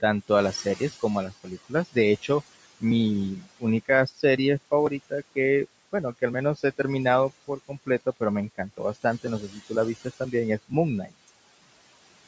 tanto a las series como a las películas. De hecho, mi única serie favorita que bueno, que al menos he terminado por completo, pero me encantó bastante. No sé si tú la viste también, es Moon Knight.